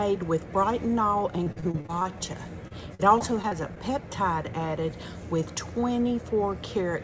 made with Brightenyl and kombucha. It also has a peptide added with 24 karat